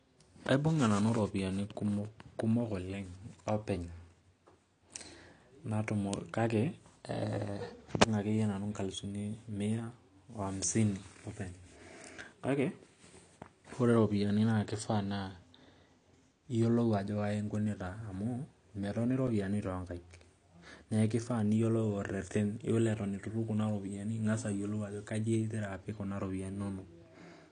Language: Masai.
Aibung'a nanu irpoyiani kumok, kumok oleng openy. Kake aibung'a akeyie nanu inkalusuni mia o amisini openy. Kake ore iropiyiani naa kifaa iyiolou ajo kai inkunita amu metoni iropiyiani toonkaik. Neeku ifaa niyiolou orreten, iyiolo eton etu itum kuna ropiyiani ning'as ayiolou ajo kaji igira apik kuna ropiyiani inonok.